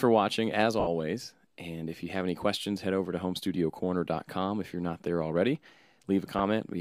for watching as always. And if you have any questions, head over to homestudiocorner.com if you're not there already. Leave a comment, be